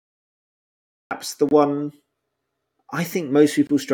perhaps the one I think most people struggle